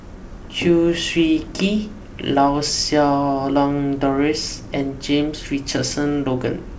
Chew Swee Kee Lau Siew Lang Doris and James Richardson Logan